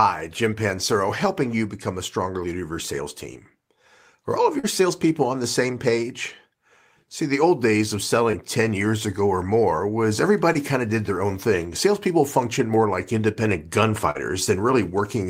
Hi, Jim Pancero, helping you become a stronger leader of your sales team. Are all of your salespeople on the same page? See, the old days of selling 10 years ago or more was everybody kind of did their own thing. Salespeople functioned more like independent gunfighters than really working